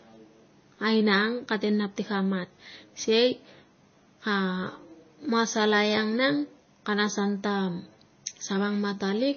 aina ang kate nap ti ka mat sikei, a masalai ang nang, kana asan ta savangmatalik,